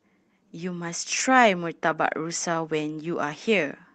you must try Murtabak Rusa when you are here